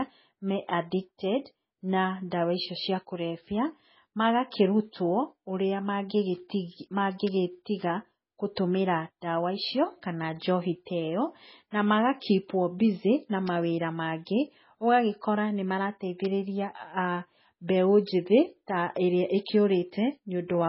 me addicted na ndawa icio cia kũrebia, magakĩrũtwo ũrĩa mangĩgitiga gũtũmĩra ndawa icio kana njohi ta ĩyo, namaga keep -wo busy na mawĩra mangĩ, ũgagĩkora nĩmarateithĩrĩria mbeũ njĩthĩ ĩrĩa ĩkiũrĩte nĩundũ wa